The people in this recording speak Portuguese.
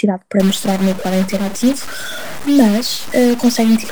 para mostrar no quadro interativo, mas eh, conseguem, tipo,